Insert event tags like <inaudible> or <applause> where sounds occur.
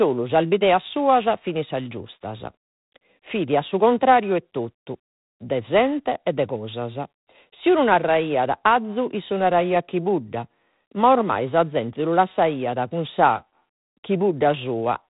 solu sas bideas suas fin sas giustas. Fit a su contrariu 'e totu, de zente e de cosas. Si unu naraiat azu isse naraiat chibudda ma oramai sa zente lu lassaiat cun <hesitation> chibudda sua